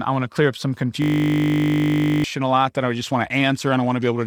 I want to clear up some confusion question a lot that I just want to answer and I want to be able to